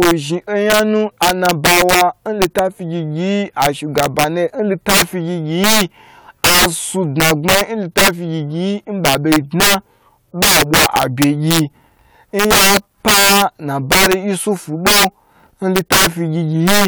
zhin yan nu nna ana bawa litifi gyi gyi yi, ashugabane nlitfi gyi gyi yi asu dna gbmayi n litifi gyi gyi n ba bei dna ba bwa abye gyi nya pa nabali, n yusufu bo n litifi gyi gyi yi